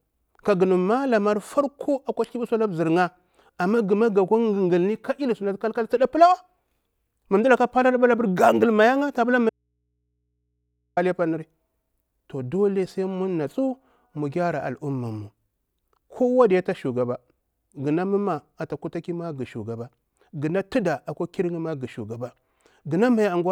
kagan malama farko akwa thiɓa ala mzir'ya amma ga kwa gahagalni, mu mdalaka palari ga gahl mayar ‘ya ta pita mayar baletana gah wari, dole sai mun natsu mu gyara al'umma, kowa diya ta shugaba, gana muma akwa kir'ya ga shugaba, gah na tuda gahma gah shugaba, gahna mai anguwa